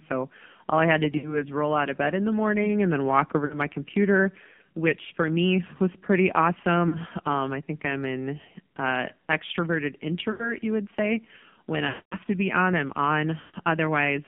so all I had to do was roll out of bed in the morning and then walk over my computer, which for me was pretty awesome. Um, I think I'm an uh, extroverted introvert, you would say. When have to be on, I'm on. Otherwise,